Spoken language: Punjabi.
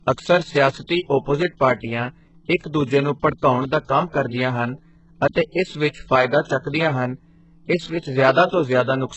ਅਕਸਰ ਸਿਆਸਤੀ ਓਪੋਜ਼ਿਟ ਪਾਰਟੀਆਂ ਇੱਕ ਦੂਜੇ ਨੂੰ ਭੜਕਾਉਣ ਦਾ ਕੰਮ ਕਰਦੀਆਂ ਹਨ ਅਤੇ ਇਸ ਵਿੱਚ ਫਾਇਦਾ ਚੱਕਦੀਆਂ ਹਨ ਇਸ ਵਿੱਚ ਜ਼ਿਆਦਾ ਤੋਂ ਜ਼ਿਆਦਾ